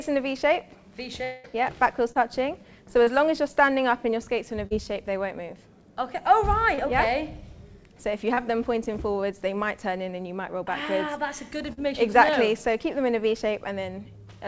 in a V shape. V shape. Yeah, back wheels touching. So as long as you're standing up and your skates are in a V shape, they won't move. Okay. Oh right. Okay. So if you have them pointing forwards, they might turn in and you might roll backwards. Ah, that's a good information Exactly, so keep them in a V shape and then as